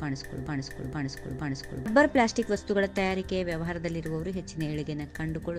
rubber plastic ವಸ್ತುಗಳ ತಯಾರಿಕೆ ವ್ಯವಹಾರದಲ್ಲಿರುವವರು ಹೆಚ್ಚಿನ ಏಳಿಗೆಯನ್ನು ಕಂಡುಕೊಳ್ಳುತ್ತಾರೆ